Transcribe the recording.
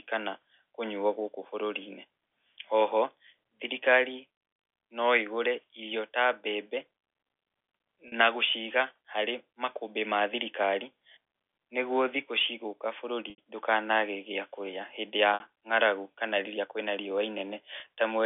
kana kũnyuo gũkũ bũrũri-inĩ , oho thirikari no ĩgũre irio ta mbembe , na gũciga harĩ makũmbĩ ma thirikari nĩgwo thikũ cigũka bũrũri ndũkage gĩakũrĩa hĩndĩ ya ng´aragu kana rĩrĩa kwĩna rĩũa rĩnene , ta mweri